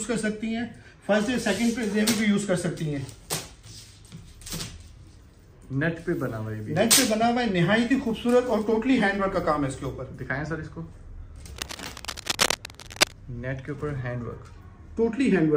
कर सकती हैं फर्स्ट या सेकंड प्रेजेंट भी यूज तो कर सकती हैं नेट पे बना हुआ है नेट पे बना हुआ है नहायत ही खूबसूरत और टोटली हैंडवर्क का काम है इसके ऊपर दिखाएं सर इसको नेट के ऊपर हैंडवर्क टोटली हैंडवर्क